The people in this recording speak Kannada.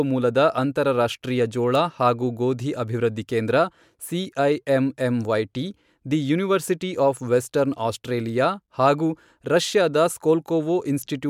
ಮೂಲದ ಅಂತರರಾಷ್ಟ್ರೀಯ ಜೋಳ ಹಾಗೂ ಗೋಧಿ ಅಭಿವೃದ್ಧಿ ಕೇಂದ್ರ, CIMMYT, the university of Western Australia, ಹಾಗೂ ರಶ್ಯಾದ ಸ್ಕೊಲ್ಕೊವೊ ಇನ್ಸ್ಟಿಟ್ಯೂಟ್